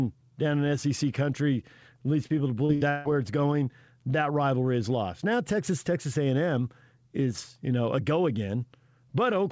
down in SEC country leads people to believe that's where it's going, that rivalry is lost. Now Texas Texas A&M is, you know, a go again, but